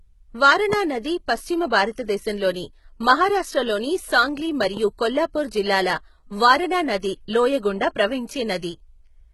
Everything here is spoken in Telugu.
వారణా నది పశ్చిమ భారతదేశంలోని మహారాష్ట్రలోని సాంగ్లీ మరియు కొల్హాపూర్ జిల్లాల వారణా నది లోయ గుండా ప్రవహించే నది.